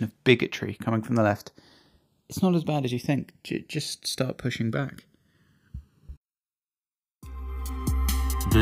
of bigotry coming from the left, it's not as bad as you think. J just start pushing back. The